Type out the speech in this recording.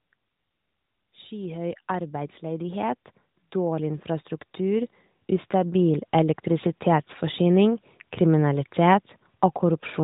Skyhøy arbeidsledighet, dårlig infrastruktur, ustabil elektrisitetsforsyning, kriminalitet og korrupsjon.